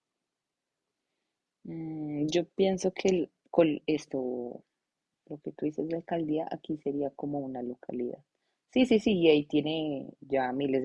Mm, yo pienso que el- con esto, lo que tú dices de alcaldía, aquí sería como una localidad. Sí, sí, sí, y ahí tiene ya miles